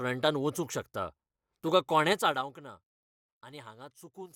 रॅस्टोरंटांत वचूंक शकता, तुका कोणेंच आडावंक ना. आनी हांगा चुकून